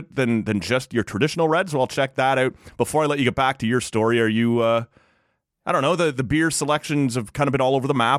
it than than just your traditional red. So I'll check that out before I let you get back to your story. Are you? Uh, I don't know. The, the beer selections have kind of been all over the map